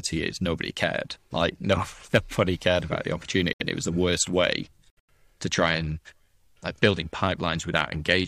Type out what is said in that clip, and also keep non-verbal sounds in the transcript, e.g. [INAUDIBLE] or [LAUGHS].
is, nobody cared. Like, [LAUGHS] no, nobody cared about the opportunity, and it was the worst way to try and like building pipelines without engagement